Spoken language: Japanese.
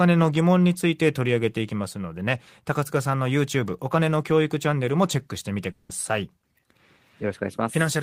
金の疑問について取り上げていきますのでね、高塚さんの YouTube、お金の教育チャンネルもチェックしてみてさい。よろしくお願いします。フィナンシャ